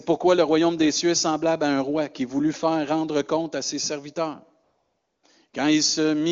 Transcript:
pourquoi le royaume des cieux est semblable à un roi qui voulut faire rendre compte à ses serviteurs. Quand il se mit